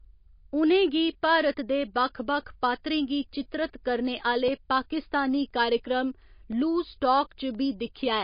उ'नें गी भारत दे बक्ख बक्ख पात्रें गी चित्रत करने आह्‌‌‌ले पाकिस्तानी कार्यक्रम लूज टाक च बी दिक्खेआ